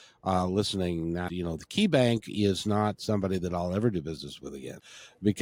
uh, listening now. you know, the KeyBank is not somebody that I'll ever do business with again,